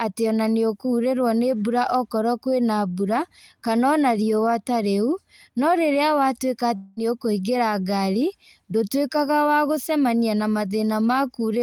atĩ ona nĩũkurĩrwo nĩ mbura okorwo kwĩna mbura, kana ona rua ta rĩu, no rĩrĩa watuĩka nĩũkũingĩra ngari, ndũtuĩkaga wa gũcemania na mathĩna ma kũrĩrwo,